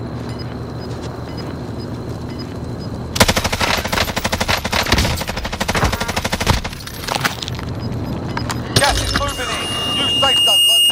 Safe zone